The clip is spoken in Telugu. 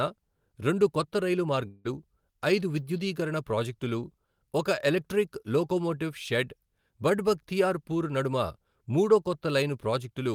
రెండు కొత్త రైలు మార్గాలు, ఐదు విద్యుదీకరణ ప్రాజెక్టులు, ఒక electric locomotive shed, Barh Bakhtiyarpur నడుమ మూడో కొత్త లైను ప్రాజెక్టులు